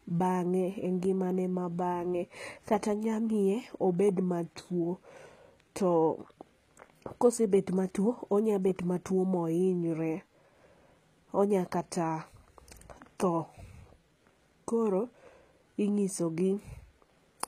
bange e ngima ne ma bang'e kata nya miye obed ma tuo to ka osebet ma tuo onya bet ma tuo ma oinyre onya kata thoo. Koro ing'iso gi